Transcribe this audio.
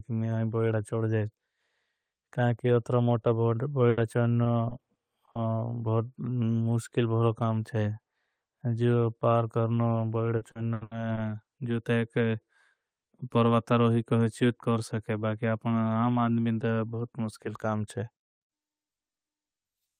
कि मैं आईं बाइडा चोड़ जाए अतरा मोटा बाइडा। चोड़ना बहुत मुश्किल काम छे पार करना। बाइडा चोड़ना जियोंते एक परवातरोही कोई चूट कर सके। आमान में बहुत मुश्किल काम छे।